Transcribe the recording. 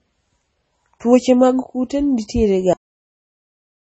tuoche mag kute nitiere ga